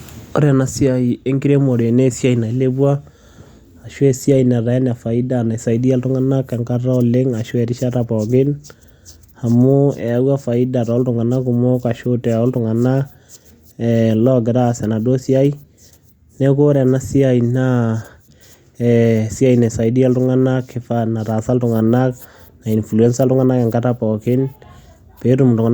ore ena siai enkiremore naa esiai nailepua ashu esiai nataa ene faida naisaidia iltunganak enkata oleng ashu erishata pookin. amu eyawua faida tooltunganak kumok ashu tooltunganak loogira aaas enaduo siai. neeku ore ena siai naa esiai naisaidia iltunganak enetaasa iltunganak. nai influencer iltunganak enkata pookin. pee etum iltunganak